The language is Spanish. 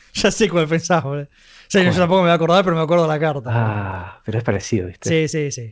Ya sé cuál pensás, boludo. O sea, yo tampoco me voy a acordar, pero me acuerdo de la carta. Ah, pero es parecido, ¿viste? Sí, sí, sí.